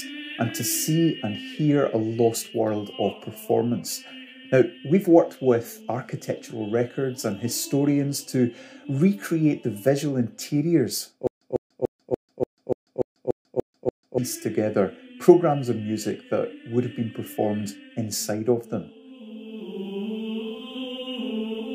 and to see and hear a lost world of performance. Now, we've worked with architectural records and historians to recreate the visual interiors of pieced together programs of music that would have been performed inside of them.